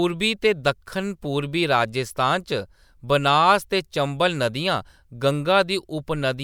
पूर्बी ते दक्खन-पूर्बी राजस्थान च बनास ते चंबल नदियां, गंगा दी उप-नदियां